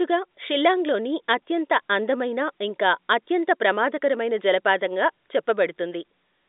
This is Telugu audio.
షిల్లాంగ్లోని అత్యంత అందమైన ఇంకా అత్యంత ప్రమాదకరమైన జలపాతంగా చెప్పబడుతుంది.